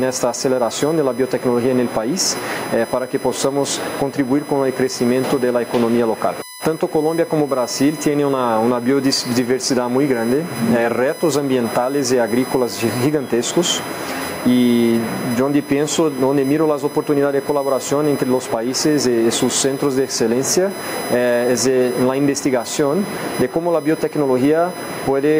nesta aceleração da biotecnologia no país eh, para que possamos contribuir com o crescimento da economia local. Tanto Colômbia como Brasil têm uma, uma biodiversidade muito grande, eh, retos ambientais e agrícolas gigantescos. E donde pienso, donde miro las oportunidades de colaboración entre los países y e, e sus centros de excelencia, es eh, en la investigación de cómo la biotecnología puede